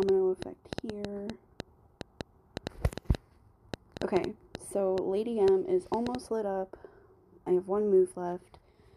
domino effect here. Okay, so Lady M is almost lit up. I have one move left.